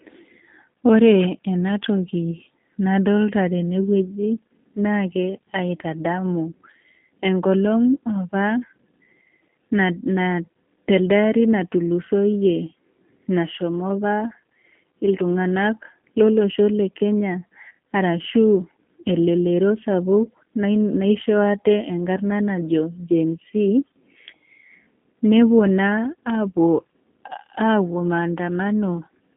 Ore ena toki nadolita naitadamu enkolong apa atulusoi telde ari nashomo apa iltunganak lolosho lenkenya aa elelero ooji Gen Z nepuo aiandamana